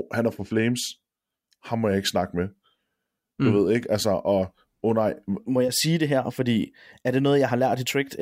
oh, han er fra Flames, ham må jeg ikke snakke med. Du mm. ved ikke, altså, og åh oh, nej, må jeg sige det her, fordi er det noget, jeg har lært i Tricked,